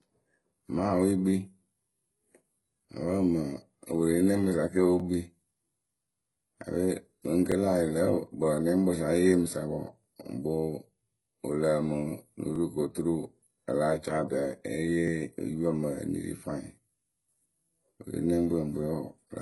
maawuyǝ kpii wǝ́ wɨporoninɛŋkpǝ sa ke oo wɨ kpii. mɨŋ kɨ la yɩrɩ lǝh wɨkpǝǝnɛŋkpǝ sa yǝ lee mɨ sa wǝǝ ŋkpǝǝ wǝ lǝǝmɨ nuru kɨ oturu a láa caa dɛ e yee oyupǝ mɨ ǝyǝ nɨ ri fwanyɩŋ. Wɨporoninɛŋkpǝ sa ŋkpɛ wǝǝ pɨ